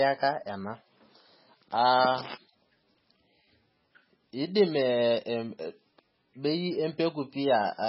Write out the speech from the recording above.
kiyaka ena Aah in'dim ebei embeku pi